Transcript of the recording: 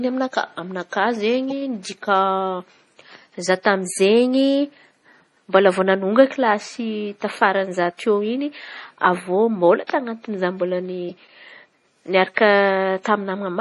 aminakà? Aminakà izen̈y midika za tamy izen̈y mbola vao nanonga kilasy tafaran̈y za teo in̈y avy ô za mbola niaky tamy nama